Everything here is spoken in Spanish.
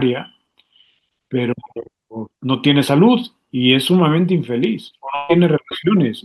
pero no tiene salud y es sumamente infeliz, o no tiene relaciones